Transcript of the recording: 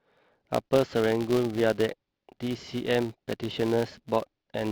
Upper Serangoon Viaduct T C M Practitioners Board and